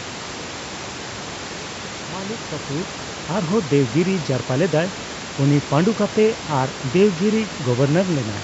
ᱜᱮᱞᱯᱮᱥᱟᱭ ᱜᱮᱞᱯᱮ ᱥᱟᱹᱦᱤᱛᱨᱮ ᱢᱟᱞᱤᱠ ᱠᱟᱯᱷᱩᱨ ᱟᱨᱦᱚᱸ ᱫᱮᱵᱽᱜᱤᱨᱤ ᱡᱟᱨᱯᱟ ᱞᱮᱫᱟᱭ, ᱩᱱᱤ ᱯᱟᱸᱰᱩ ᱠᱟᱛᱮ ᱟᱨ ᱫᱮᱵᱜᱤᱨᱤ ᱜᱚᱵᱷᱚᱨᱱᱚᱨ ᱞᱮᱱᱟᱭ